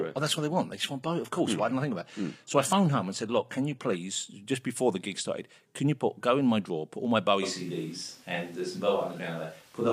thought, oh, that's what they want. They just want Bowie. Of course. Mm. Why didn't I think of that? Mm. So I phoned home and said, look, can you please, just before the gig started, can you put go in my drawer, put all my Bowie CDs and there's some Velvet Underground there, put that